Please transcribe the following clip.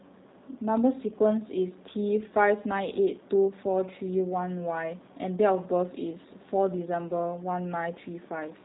Number sequence IS T five nine eight two four three one Y and Date of birth IS four December one nine three five